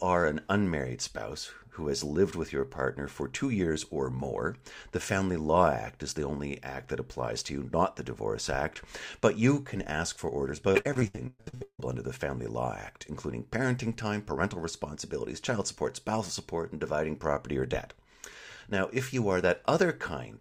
are an unmarried spouse who has lived with your partner for two years or more, the Family Law Act is the only act that applies to you, not the Divorce Act. But you can ask for orders about everything that's available under the Family Law Act, including parenting time, parental responsibilities, child support, spousal support, and dividing property or debt. Now, if you are that other kind